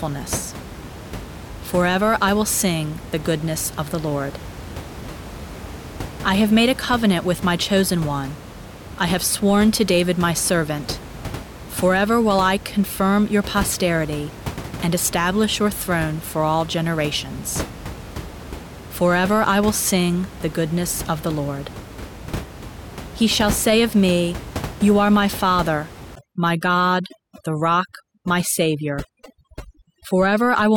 faithfulness. Forever I will sing the goodness of the Lord. I have made a covenant with my chosen one. I have sworn to David my servant. Forever will I confirm your posterity and establish your throne for all generations. Forever I will sing the goodness of the Lord. He shall say of me, you are my Father, my God, the rock, my Savior. Forever I will